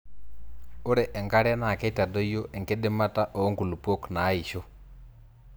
ore enkare naa keitadoyio enkidimata oo nkulupok naaisho